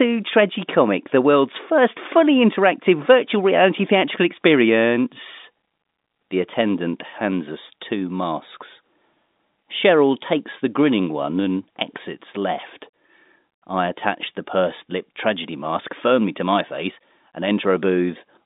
to Tragicomic, the world's first fully interactive virtual reality theatrical experience. The attendant hands us two masks. Cheryl takes the grinning one and exits left. I attach the pursed lip tragedy mask firmly to my face and enter a booth